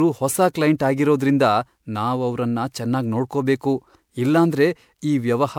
ಹೊಸ ಕ್ಲೈಂಟ್ ಆಗಿರೋದ್ರಿಂದ, ನಾವ್ ಅವ್ರನ್ನ ಚೆನ್ನಾಗ್ ನೋಡ್ಕೊಬೇಕು ಇಲ್ಲಾಂದ್ರೆ ಈ ವ್ಯವಹಾರ